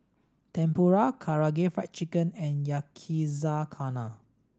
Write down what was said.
Tempura Karaage Fried Chicken and Yakizakana